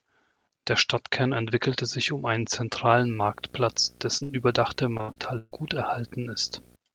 Der Stadtkern entwickelte sich um einen zentralen Marktplatz, dessen überdachte Markthalle gut erhalten ist.